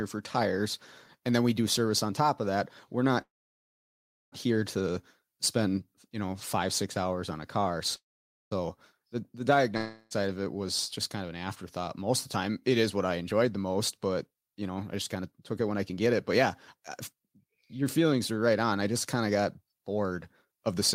for tires, and then we do service on top of that. We're not here to spend you know five six hours on a car so the, the diagnostic side of it was just kind of an afterthought most of the time it is what i enjoyed the most but you know i just kind of took it when i can get it but yeah your feelings are right on i just kind of got bored of the